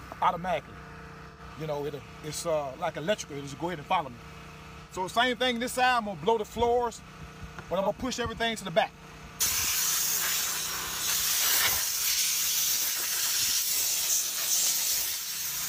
automatically. You know, it, it's uh, like electrical. It'll just go ahead and follow me. So same thing this side, I'm gonna blow the floors, but I'm gonna push everything to the back. See,